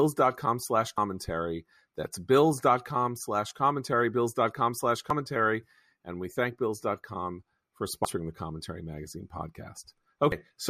bills.com slash commentary. That's bills.com slash commentary, bills.com slash commentary. And we thank bills.com for sponsoring the Commentary Magazine podcast. Okay,